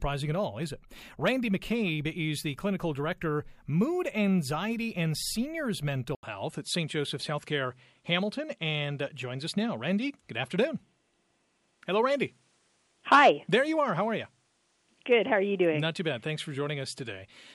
surprising at all, is it? Randy McCabe is the clinical director, Mood, Anxiety, and Seniors Mental Health at St. Joseph's Healthcare Hamilton, and joins us now. Randy, good afternoon. Hello, Randy. Hi. There you are. How are you? Good. How are you doing? Not too bad. Thanks for joining us today.